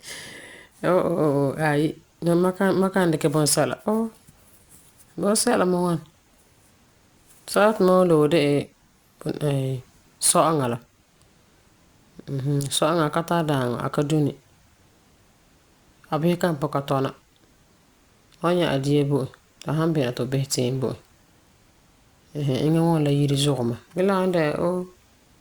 oh oh oh, aai, mam, mam kan dikɛ bunsɛla. Oh, bunsɛla me ŋwani. Sɛla ti mam wan loe de la sɔ'ɔŋa la. Mm hmm. Sɔ'ɔŋa la a ka tari daaŋɔ, a ka duni, a bisega me pugum ka tɔna. Fu san nyɛ a dia bo e, a san bo'ora ti fu bisɛ tiim bo e ɛɛn eŋa ŋwɔni la yire zugɔ mɛ. Ge la san di'a oo,